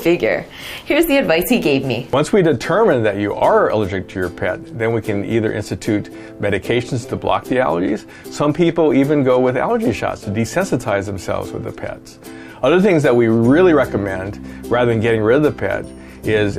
figure. Here's the advice he gave me. Once we determine that you are allergic to your pet, then we can either institute medications to block the allergies. Some people even go with allergy shots to desensitize themselves with the pets. Other things that we really recommend, rather than getting rid of the pet, is